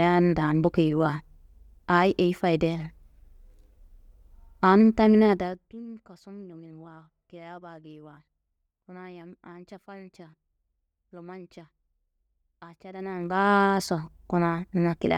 kilan dambu geyiwa ayi eyi fayiden. Anum tamina da dunum kasunuminwa kila ba geyiwa. Kuna yam anca fanca, lumanca a cadana ngaaso kuna na kila